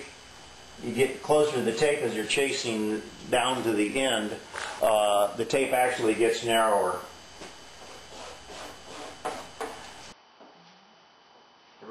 you get closer to the tape as you're chasing down to the end, uh, the tape actually gets narrower. You